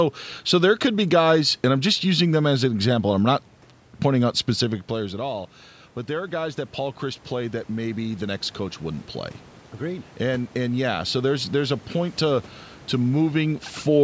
so there could be guys, and I'm just using them as an example. I'm not pointing out specific players at all, but there are guys that Paul Chryst played that maybe the next coach wouldn't play. Agreed. And and yeah, so there's there's a point to to moving forward